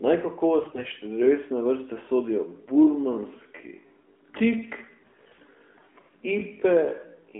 najkakovostnejše drevesne vrste sodijo burmanski tik, ipe